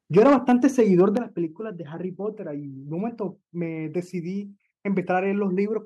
yo era bastante seguidor de las películas de Harry Potter y en un momento me decidí empezar a leer los libros